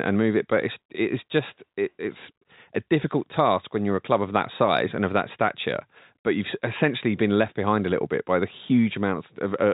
and move it. But it's it's just it, it's a difficult task when you're a club of that size and of that stature. But you've essentially been left behind a little bit by the huge amounts of, of